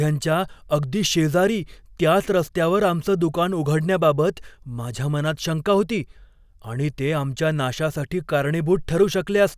अगदी शेजारी त्याच रस्त्यावर आमचं दुकान उघडण्याबाबत माझ्या मनात शंका होती आणि ते आमच्या नाशासाठी कारणीभूत ठरू शकले असते.